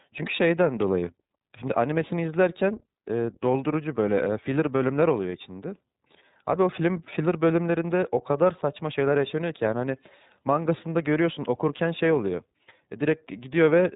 Çünkü şeyden dolayı. Şimdi animesini izlerken e, doldurucu böyle e, filler bölümler oluyor içinde. Abi o film filler bölümlerinde o kadar saçma şeyler yaşanıyor ki yani hani mangasında görüyorsun okurken şey oluyor. E, direkt gidiyor ve